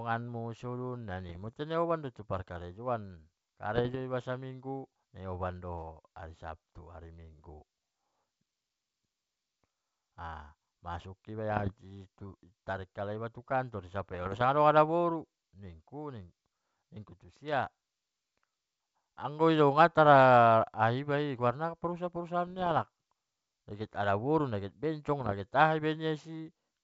dongan mu sadun tai na u oban doho tu parkarejoan. karejo iba saminggu di oban do hari sabtu hari minggu, masuk pe di tarik alai pe iba tu kantor di sapai hodo sanga adong adaboru nikku tusia, anggoiba natar aha i ba i guarn ape perusahan ni halak, nagiot adaboru nagiot bencong sude isi